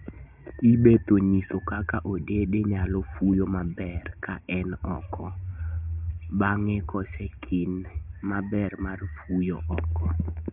E bathe Onyiso kaka odede nyalo fuyo maber ka en oko, bange kosekine ber mar fuyo oko